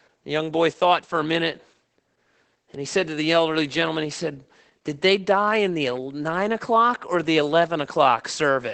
The young boy thought for a minute and he said to the elderly gentleman, he said, Did they die in the nine o'clock or the 11 o'clock service?